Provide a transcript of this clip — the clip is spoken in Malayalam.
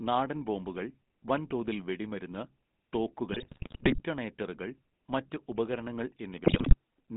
നാടൻ ബോംബുകൾ, വൻതോതിൽ വെടിമരുന്ന്, തോക്കുകൾ, ഡിറ്റണേറ്ററുകൾ, മറ്റ് ഉപകരണങ്ങൾ എന്നിവയും